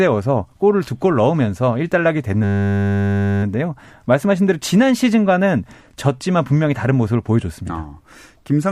앞세워서 골을 두 골 넣으면서 1달락이 됐는데요. 말씀하신 대로 지난 시즌과는 졌지만 분명히 다른 모습을 보여줬습니다. 어. 김상식